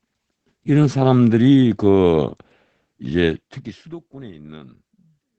이런 사람들이 그 이제 특히 수도권에 있는